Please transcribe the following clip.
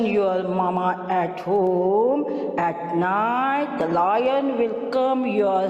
your mama at home, at night the lion will come your